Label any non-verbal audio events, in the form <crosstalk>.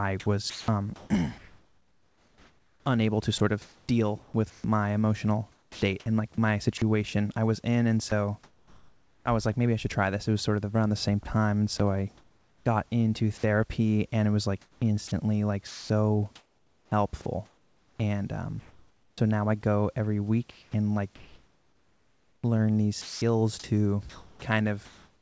I was um, <clears throat> unable to sort of deal with my emotional state and like my situation I was in. And so I was like, maybe I should try this. It was sort of around the same time. And so I got into therapy and it was like instantly like so helpful. And um, so now I go every week and like learn these skills to kind of